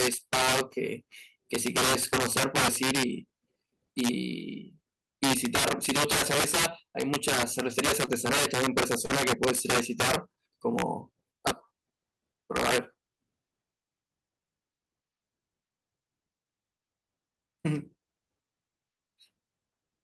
pubs, que, que si querés conocer puedes ir y, y, y visitar. Si te gusta la cerveza, hay muchas cervecerías artesanales también por esa zona que puedes ir a visitar, como a probar.